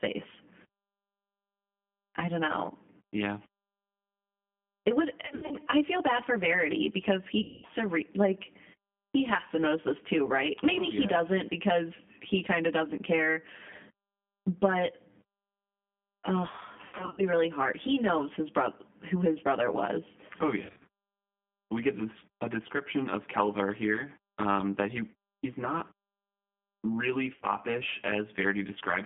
face I don't know. Yeah. It would, and I I feel bad for Verity because he to re, like he has to notice this too, right? Maybe oh, yeah. he doesn't because he kind of doesn't care, but oh, that would be really hard. He knows his brother who his brother was. Oh yeah, we get a, a description of Kelvar here um, that he he's not really foppish as Verity describes